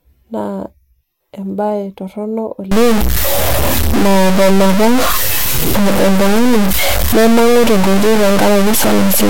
naa embaye torronok oleng natanapa oltung'ani nenangu' te nkoitoi tenkaraki salasini